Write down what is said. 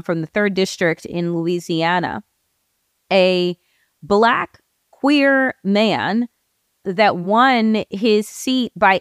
from the Third District in Louisiana, a black queer man that won his seat by